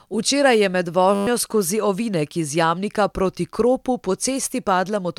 Včeraj je med vožnjo skozi ovinek iz Jamnika proti Kropu po cesti padla